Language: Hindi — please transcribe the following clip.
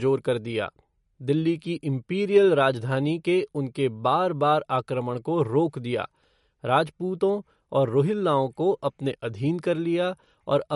कर दिया, दिल्ली की इम्पीरियल राजधानी के उनके बार बार आक्रमण को रोक दिया, राजपूतों और रोहिल्लाओं को अपने अधीन कर लिया और